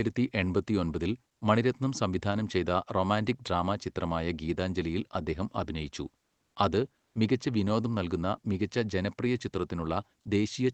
എൺപത്തി ഒമ്പതിൽ, മണിരത്നം സംവിധാനം ചെയ്ത റൊമാന്റിക് ഡ്രാമ ചിത്രമായ ഗീതാഞ്ജലിയിൽ അദ്ദേഹം അഭിനയിച്ചു, അത് മികച്ച വിനോദം നൽകുന്ന മികച്ച ജനപ്രിയ ചിത്രത്തിനുള്ള ദേശീയ